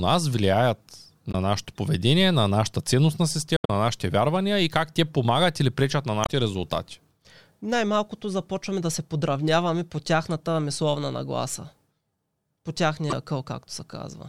нас влияят на нашето поведение, на нашата ценностна система, на нашите вярвания и как те помагат или пречат на нашите резултати. Най-малкото започваме да се подравняваме по тяхната мисловна нагласа. По тяхния къл, както се казва.